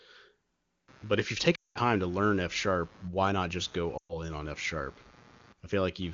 But if you've taken time to learn F sharp, why not just go in on F sharp? I feel like you've